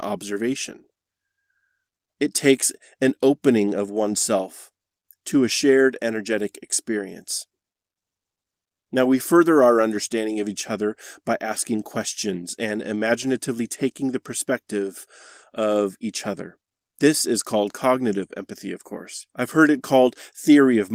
observation. It takes an opening of oneself to a shared energetic experience. Now we further our understanding of each other by asking questions and imaginatively taking the perspective of each other. This is called cognitive empathy, of course. I've heard it called theory of